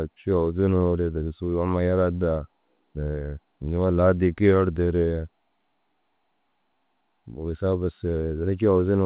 « cûu aguzuu » nuŋoore dugusu amma yara daa nuŋu laa dii gii ergeere. Dugusa buseere dugusa cûu aguzuu